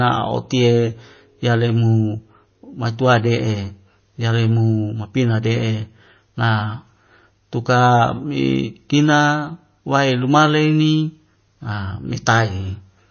a'otie yalemu matuade'e yalemu mapina de'e na tuka mi tina wae lumaleuni a metae